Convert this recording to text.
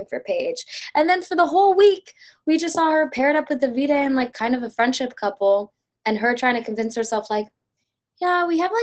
for Paige. And then for the whole week, we just saw her paired up with Davide and like kind of a friendship couple, and her trying to convince herself, like, yeah, we have like